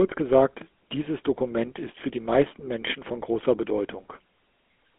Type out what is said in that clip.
Kurz gesagt, dieses Dokument ist für die meisten Menschen von großer Bedeutung.